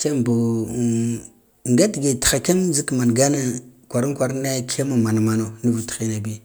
kiyamba nga dege tihakiyan zak mangane li wara kwarane kiyam mana mano nuvud rihina bi